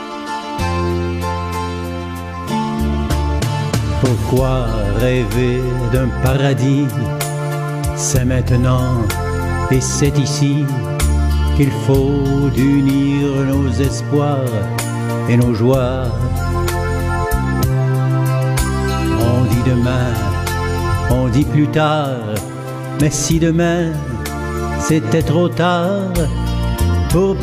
Pourquoi rêver d'un paradis C'est maintenant et c'est ici qu'il faut d'unir nos espoirs et nos joies. On dit demain, on dit plus tard, mais si demain c'était trop tard, pour